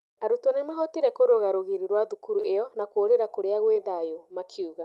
Arutwo nĩ mahootire kũrũga rũgiri rwa thukuru ĩyo na kũrĩra kũrĩa gwĩ thayũ, makiuga.